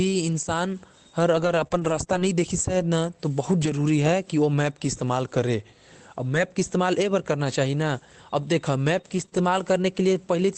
के इस्तेमाल बहुत जरूरी हवे। अब तो तै अपन फ़ोन म भी